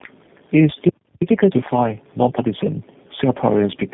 it is difficult to find non partisan Singaporeans prepared